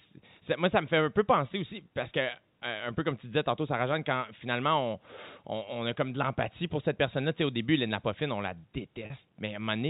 moi, ça me fait un peu penser aussi, parce que euh, un peu comme tu disais tantôt, Sarah Jeanne, quand finalement on, a comme de l'empathie pour cette personne-là. Tu sais, au début, pas fine, on la déteste, mais à un moment donné,